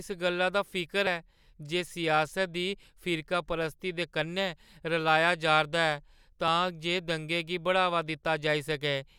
इस गल्ला दा फिकर ऐ जे सियासत गी फिरकापरस्ती दे कन्नै रलाया जा'रदा ऐ तां जे दंगें गी बढ़ावा दित्ता जाई सकै